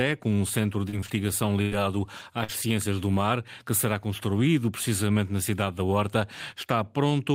um centro de investigação ligado às ciências do mar, que será construído precisamente na cidade da Horta, está pronto